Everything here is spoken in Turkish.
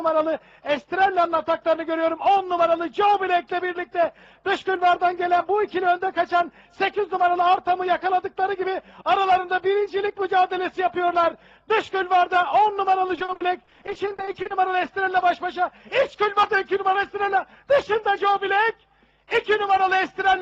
numaralı Estrella'nın ataklarını görüyorum. 10 numaralı Joe Black'le birlikte dış kulvardan gelen bu ikili önde kaçan 8 numaralı Artam'ı yakaladıkları gibi aralarında birincilik mücadelesi yapıyorlar. Dış kulvarda 10 numaralı Joe Black, içinde 2 numaralı Estrella baş başa. İç kulvarda 2 numaralı Estrella, dışında Joe Black. 2 numaralı Estrella